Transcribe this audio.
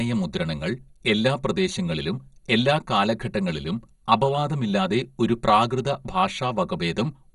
മുദ്രണങ്ങള്‍ എല്ലാ പ്രദേശങ്ങളിലും എല്ലാ കാലഘട്ടങ്ങളിലും അപവാദമില്ലാതെ ഒരു പ്രാകൃത ഭാഷാവകഭേദം